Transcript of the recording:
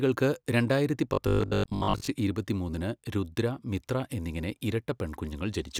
രണ്ടായിരത്തി പത്തൊൻപത് മാർച്ച് ഇരുപത്തിമൂന്നിന് രുദ്ര, മിത്ര എന്നിങ്ങനെ ഇരട്ട പെൺകുഞ്ഞുങ്ങൾ ജനിച്ചു.